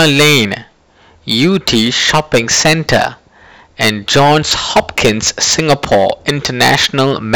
Lane Yew Tee Shopping Centre and Johns Hopkins Singapore International